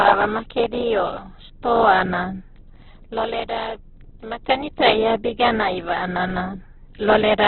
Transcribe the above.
ro'ava makedi o stoa a'ana loleda, ema tueni toea iabi iganaiva a'ana loleda